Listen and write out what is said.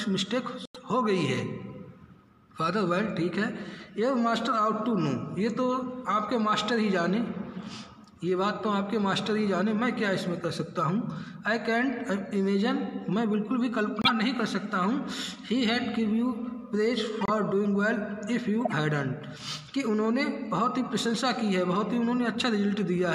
कुछ मिस्टेक हो गई है फादर वेल ठीक है ये मास्टर आउट टू नो ये तो आपके मास्टर ही जाने ये बात तो आपके मास्टर ही जाने मैं क्या इसमें कर सकता हूँ आई कैंट इमेजन मैं बिल्कुल भी कल्पना नहीं कर सकता हूँ he had give you press for doing well if you hadn't कि उन्होंने बहुत ही प्रशंसा की है बहुत ही उन्होंने अच्छा रिजल्ट दिया